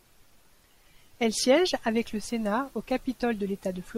Elle siège avec le Sénat au Capitole de l'État de